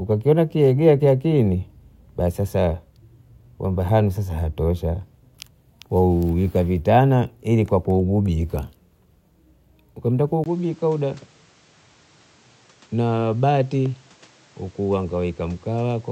ukakiona kia kia kiini basi sasa hanu hatosha, wauhuika vitana ili kwa kuugubika ukeenda kuugubika uda na baati ukuangaika mkaa wako